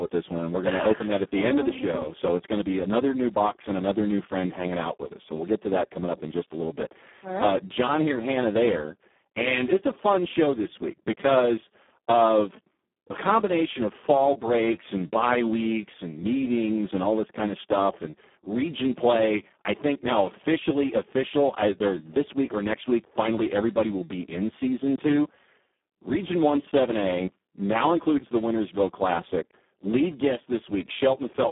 with this one, and we're going to open that at the end of the oh. show. So it's going to be another new box and another new friend hanging out with us. So we'll get to that coming up in just a little bit. All right. Uh, John here, Hannah there, and it's a fun show this week because of a combination of fall breaks and bye weeks and meetings and all this kind of stuff and region play. I think now officially official either this week or next week. Finally, everybody will be in season two. Region one seven A now includes the Winnersville Classic. Lead guest this week, Shelton Felton,